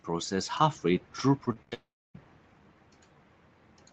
process halfway through production.